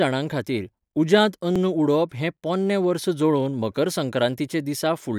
जाणांखातीर, उज्यांत अन्न उडोवप हें पोन्नें वर्स जळोवन मकर संक्रांतीचे दिसा फुडलें